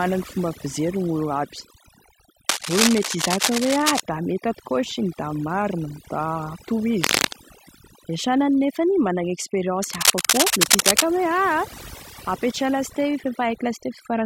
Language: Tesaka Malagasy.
managny e fomba fijeriny gn'olo aby, gn'olo mety hizaka hoe da mety atokotry igny, da marina da tohizo, e sagnany nefany mety managny expérience hafa koa mety hizaka hoe aha apetray lasteo io fefa aiko lasteo fiafaranan'io